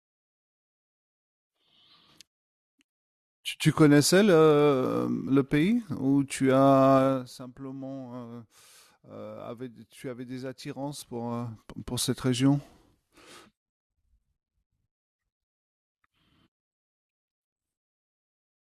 Tu, tu connaissais le, le pays ou tu as simplement euh, euh, avais- tu avais des attirances pour, euh, pour pour cette région?